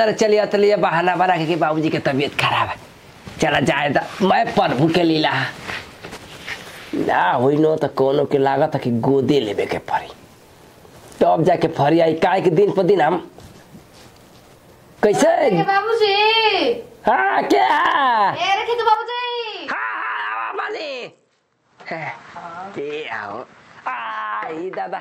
चलिया तलिया बहाना बना के बाबू जी के तबीयत खराब है चला जाए तो मैं प्रभु के लीला ना हुई नो तो कोनो के लागत कि गोदे लेवे के पड़ी तब तो जाके फरी आई काय के दिन पर दिन हम कैसे बाबू जी हाँ क्या ए रखे तो बाबू जी हाँ हाँ बाबूजी ए आओ आई दादा